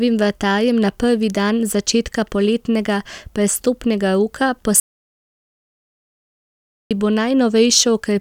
vratarjem na prvi dan začetka poletnega prestopnega roka poslal bo najnovejšo